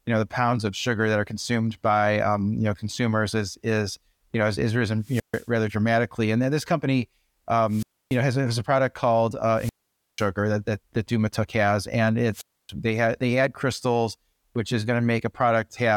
You know, the pounds of sugar that are consumed by um, you know consumers is is you know has, is risen rather dramatically, and then this company. Um, has, has, a product called uh, Sugar that, that that Duma has, and it's, they had they add crystals which is going to make a product have